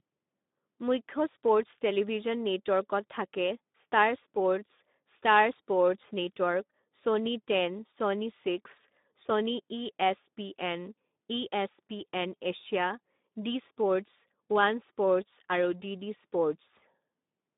মুখ্য sports television নে'টৱৰ্কত থাকে star sports, star sports network, Sony Ten, Sony Six, Sony ESPN, ESPN Asia, D sports, one sports আৰু DD sports.